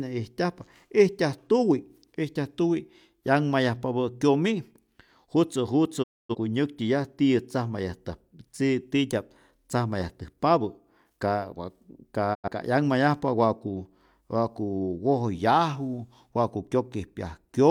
ijtyajpa, ijtyaj tuwi' ijtyaj tuwi 'yanhmayajpapä kyomi', jutzä jutzä nyäktyäyaj tiyä tzajmayajtä ti' titya'p tzajmayajtäjpapä, ka wa' ka ka 'yanhmayajpa wa'ku wa'ku wojyaju, wa'ku kyokijpyaj